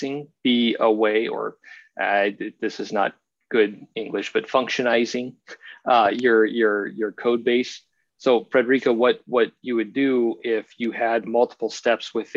be a way, or uh, this is not good English, but functionizing uh, your your your code base. So, Frederica, what what you would do if you had multiple steps